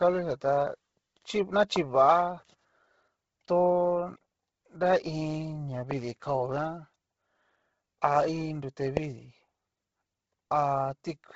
cable xia tá chi nachiváa, to nra iin ñavidii kao nguan ha iin nrute vidii, ha ti